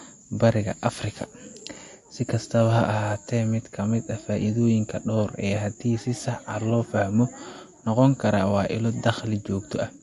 bariga afrika si kastawa ha ahate faidhoyinka dor ah ee hadi si sax ah lo fahmo karaa waa ila daqli